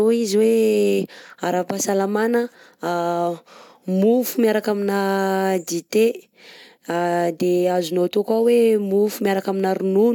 hoe izy hoe ara-pahasalamana: a mofo miaraka amina dité, de azonao atao koà hoe mofo miaraka amina ronono,